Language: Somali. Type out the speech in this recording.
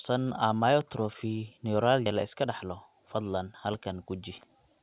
saabsan amyotrophy neuralgic la iska dhaxlo, fadlan halkan guji.